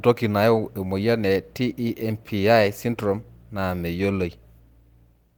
entoki nayau emoyian e TEMPI syndrome naa meyioloi.